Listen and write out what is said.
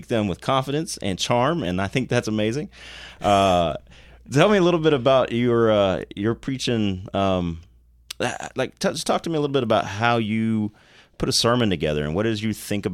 them with confidence and charm, and I think that's amazing. Uh, tell me a little bit about your uh, your preaching. Um, uh, like, t- just talk to me a little bit about how you put a sermon together, and what does you think